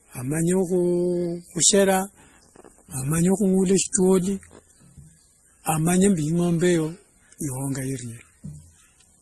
amanye hushera, amanye hung'ula stwoli, amanye mbu ing'ombe eyo iwonga irye,